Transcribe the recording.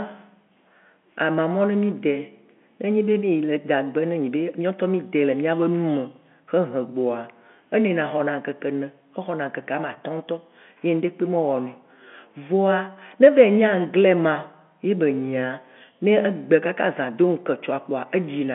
ama mɔwo, ne mì dɛ, ne nyi be mì le dagbe, ye nyi be, mìɔŋtɔ mì dɛ le mìabe nu me xe he gbɔa, enina xɔna ŋkeke ene, exɔna ŋkeke amatɔ̃ ŋtɔ ye ŋɖeke me wɔ nɛ o. Vɔa ne va yi nyi anglai ma ye be nyia, ne egbe kaka nu neke tsɔ kpoa eɖi na